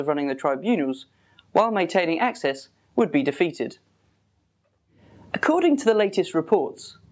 of running the tribunals while maintaining access would be defeated. According to the latest reports,